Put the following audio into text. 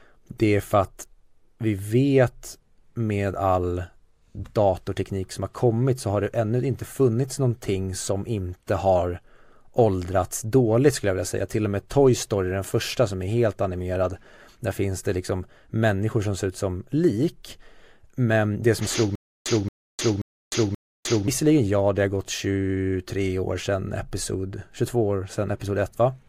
Det är för att vi vet med all datorteknik som har kommit så har det ännu inte funnits någonting som inte har åldrats dåligt skulle jag vilja säga. Till och med Toy Story, den första som är helt animerad, där finns det liksom människor som ser ut som lik. Men det som slog mig visserligen ja, det har gått 23 år sedan episod, 22 år sedan episod 1 va?